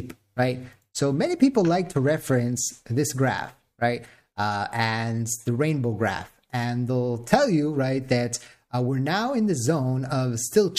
right? So many people like to reference this graph, right? Uh, and the rainbow graph and they'll tell you, right, that uh, we're now in the zone of still